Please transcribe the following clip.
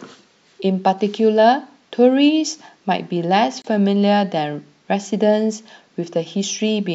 in particular tourists might be less familiar than residents with the history